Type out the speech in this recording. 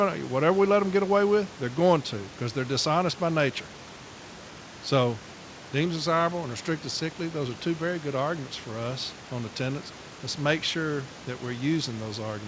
going to, whatever we let them get away with, they're going to, because they're dishonest by nature. So, deemed desirable and restricted sick leave, those are two very good arguments for us on attendance. Let's make sure that we're using those arguments,